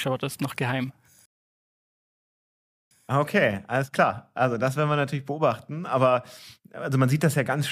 aber das ist noch geheim. Ah, okay, alles klar. Also das werden wir natürlich beobachten, aber also man sieht das ja ganz